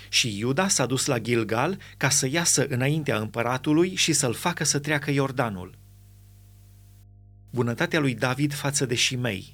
Și Iuda s-a dus la Gilgal ca să iasă înaintea împăratului și să-l facă să treacă Iordanul. Bunătatea lui David față de Shimei